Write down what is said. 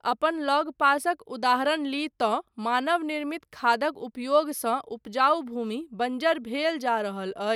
अपन लगपासक उदाहरण ली तँ मानव निर्मित खादक उपयोगसँ उपजाउ भूमि बञ्जर भेल जा रहल